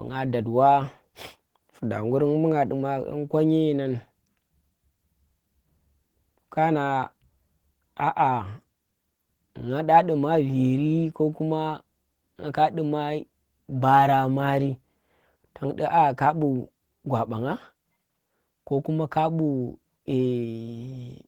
ngah dat wa, fuda ngur mbu ngah ɗuma kon nyi yinan to kana aa nga ɗa duma viri ko kuma nga ka duma bara maari tang ndi a ka bu gwa banga ko kuma ka bu